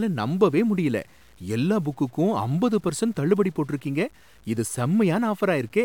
நம்பவே முடியல! எல்லா புக்குக்கும் அம்பது பெர்சண்ட் தள்ளுபடி போட்டிருக்கீங்க. இது செம்மயான ஆஃபரா இருக்கே!